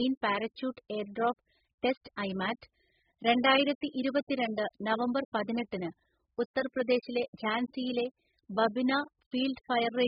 main‍ parachute airdrop test IMAT രണ്ടായിരത്തിഇരുപത്തിരണ്ട് November പതിനെട്ടിന് ഉത്തർപ്രദേശിലെ ഝാൻസിയിലെ ബബിന ഫീൽഡ് ഫയര്‍